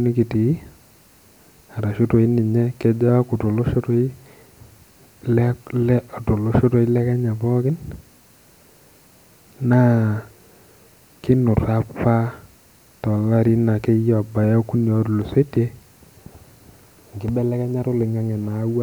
nikitii arashu toi ninye kejo akuu to loosho toi, too losho toi le Kenya pookin, naa kinoto apa too larin akuni akeyie otulusoitie, enkibelekenyata oloing'ang'e nayawua